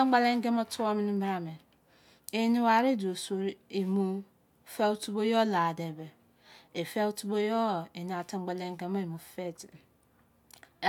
umu ini ware do seri mu foul tubou yor la foul tubo yor amu anta gbala